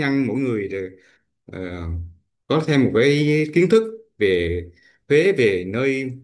nhân mỗi người được, ờ, có thêm một cái kiến thức về Huế về nơi